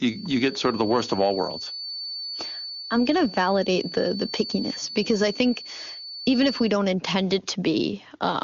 you, you get sort of the worst of all worlds. I'm going to validate the the pickiness because I think even if we don't intend it to be, um,